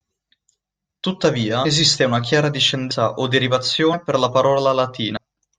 Tuttavia, esiste una chiara discendenza o derivazione per la parola latina.